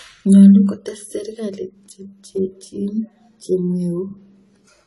Nyolu kotees serikalit chepchechiin chemweu